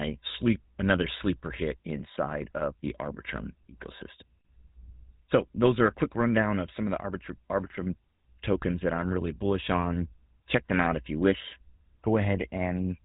sleep, another sleeper hit inside of the Arbitrum ecosystem. So those are a quick rundown of some of the Arbitrum, Arbitrum tokens that I'm really bullish on. Check them out if you wish. Go ahead and